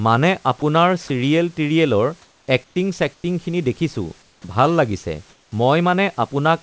মানে আপোনাৰ ছিৰিয়েল-টিৰিয়েলৰ এক্টিং-ছেক্টিঙখিনি দেখিছোঁ ভাল লাগিছে মই মানে আপোনাক